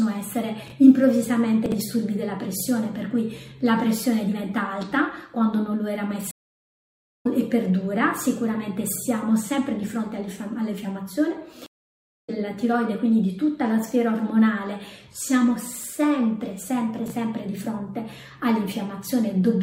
essere improvvisamente disturbi della pressione, per cui la pressione diventa alta quando non lo era mai e perdura, sicuramente siamo sempre di fronte all'infiammazione, della tiroide, quindi di tutta la sfera ormonale siamo sempre, sempre, sempre di fronte all'infiammazione. Dobbiamo